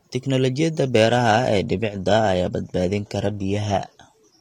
Tiknoolajiyada beeraha ee dhibicda ayaa badbaadin kara biyaha.